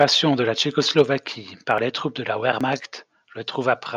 L'Occupation de la Tchécoslovaquie par les troupes de la Wehrmacht le trouve à